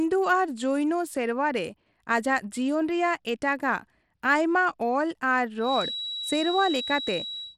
ᱦᱤᱱᱫᱩ ᱟᱨ ᱡᱚᱭᱱᱚ ᱥᱮᱨᱣᱟ ᱨᱮ ᱟᱡᱟᱜ ᱡᱤᱭᱚᱱ ᱨᱮᱭᱟᱜ ᱮᱴᱟᱜᱟᱜ ᱟᱭᱢᱟ ᱚᱞ ᱟᱨ ᱨᱚᱲ ᱥᱮᱨᱣᱟ ᱞᱮᱠᱟᱛᱮ